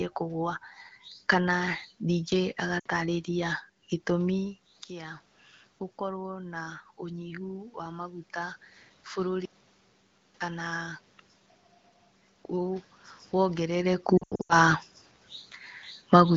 kũgwa. Kana ningĩ agatarĩria gĩtũmi kĩa, gũkorwo na ũnyihu wa maguta bũrũri-inĩ kana, wu, wongerereku wa, maguta